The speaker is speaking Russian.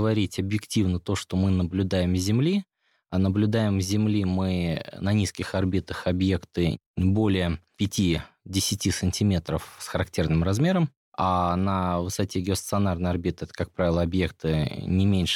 говорить объективно то, что мы наблюдаем с Земли, а наблюдаем с Земли мы на низких орбитах объекты более 5-10 сантиметров с характерным размером, а на высоте геостационарной орбиты это, как правило, объекты не меньше